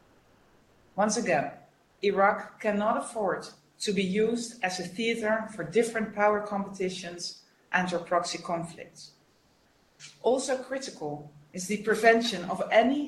Once again, Iraq cannot afford to be used as a theater for different power competitions and or proxy conflicts. Also critical is the prevention of any